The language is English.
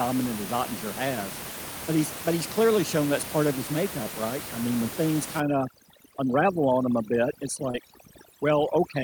dominant as Oettinger has. But he's, but he's clearly shown that's part of his makeup, right? I mean, when things kind of unravel on him a bit, it's like, well, okay,